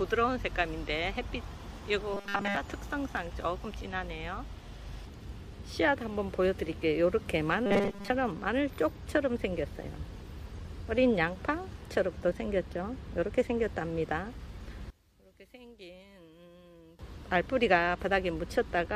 부드러운 색감인데 햇빛 이거 카메라 특성상 조금 진하네요. 씨앗 한번 보여드릴게요. 이렇게 마늘처럼 마늘 쪽처럼 생겼어요. 어린 양파처럼도 생겼죠. 이렇게 생겼답니다. 이렇게 생긴 음, 알뿌리가 바닥에 묻혔다가